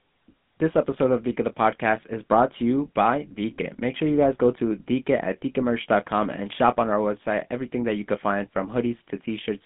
This episode of Dika the Podcast is brought to you by Dika. Make sure you guys go to Dika at DikaMerch.com and shop on our website everything that you can find from hoodies to t shirts